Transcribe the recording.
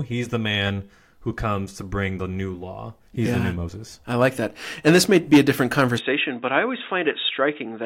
He's the man who comes to bring the new law. He's yeah, the new Moses. I like that. And this may be a different conversation, but I always find it striking